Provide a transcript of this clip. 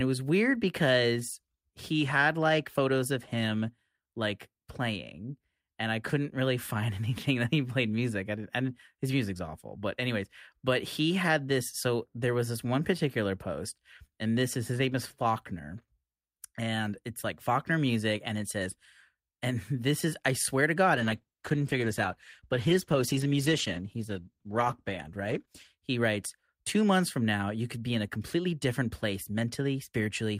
it was weird because he had like photos of him like playing and I couldn't really find anything that he played music. I didn't, and his music's awful, but anyways, but he had this. So there was this one particular post, and this is his name is Faulkner, and it's like Faulkner music, and it says, and this is I swear to God, and I couldn't figure this out, but his post, he's a musician, he's a rock band, right? He writes, Two months from now, you could be in a completely different place mentally, spiritually,